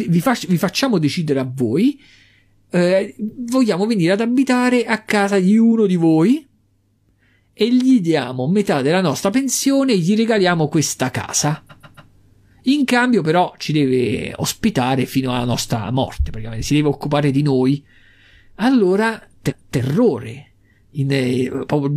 vi, fac- vi, facciamo decidere a voi. Eh, vogliamo venire ad abitare a casa di uno di voi e gli diamo metà della nostra pensione e gli regaliamo questa casa. In cambio, però, ci deve ospitare fino alla nostra morte, praticamente si deve occupare di noi. Allora, terrore in, eh, proprio